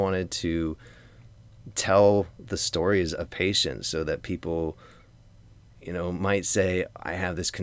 wanted to tell the stories of patients so that people you know might say i have this